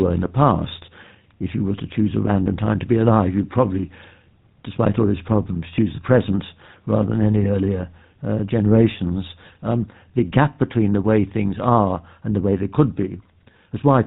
were in the past, if you were to choose a random time to be alive, you'd probably, despite all its problems, choose the present rather than any earlier uh, generations. Um, the gap between the way things are and the way they could be has widened